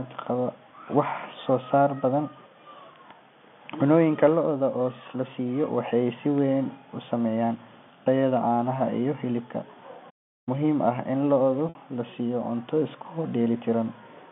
qaba oo wax soo saar badan. Cunnooyinka lo’da la siiyo waxay si weyn u saameeyaan tayada caanaha iyo hilibka. muhiim ah in lo’da la siiyo cunto isku dheelli tiran